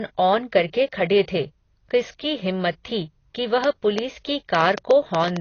on करके खडे थे, क़िसकी हिम्मत थी, कि वह पुलिस की कार को हॉर्न